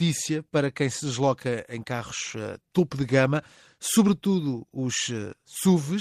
notícia para quem se desloca em carros uh, topo de gama, sobretudo os uh, SUVs